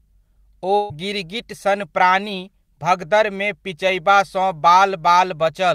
ओ गिरगिट सन प्राणी भगदड़मे पिचयबासँ बालबाल बचल।